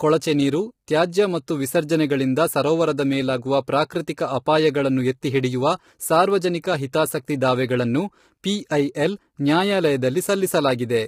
ಕೊಳಚೆ ನೀರು, ತ್ಯಾಜ್ಯ ಮತ್ತು ವಿಸರ್ಜನೆಗಳಿಂದ ಸರೋವರದ ಮೇಲಾಗುವ ಪ್ರಾಕೃತಿಕ ಅಪಾಯಗಳನ್ನು ಎತ್ತಿ ಹಿಡಿಯುವ ಸಾರ್ವಜನಿಕ ಹಿತಾಸಕ್ತಿ ದಾವೆಗಳನ್ನು ಪಿಐಎಲ್ ನ್ಯಾಯಾಲಯದಲ್ಲಿ ಸಲ್ಲಿಸಲಾಗಿದೆ.